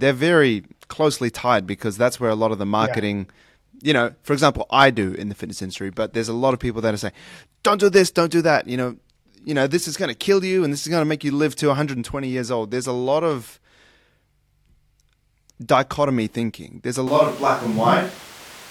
they're very closely tied because that's where a lot of the marketing yeah you know, for example, I do in the fitness industry, but there's a lot of people that are saying, don't do this, don't do that. You know, you know, this is going to kill you and this is going to make you live to 120 years old. There's a lot of dichotomy thinking. There's a lot of black and mm-hmm. white.